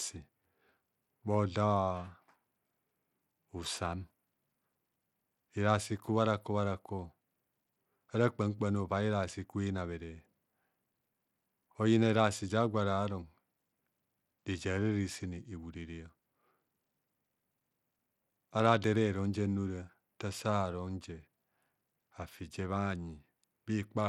bha odo usa m, erasi ikubha bha rako bha rako, ara kpam kpam re ọvai erasi ekubho ena mere oyina ovai erasi jara agwo ara arong reje ara ara resene ewurene. Are ado era rong je no ara, nta asa rong je afi jo bha nyi bha ikpa